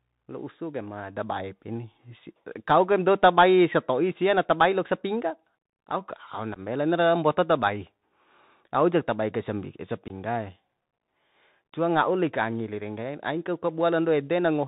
la usus de ma daba e ipi ni kau kaim dou tabai sato'i sia na tabai lok sapingga auk aon dambe lainara mboto tabai aujak tabai kai sa sapinggae cua nga'u lik angi le re nggahin ain kau kabua andou ede na